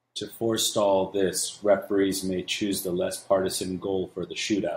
To forestall this, referees may choose the less partisan goal for the shootout.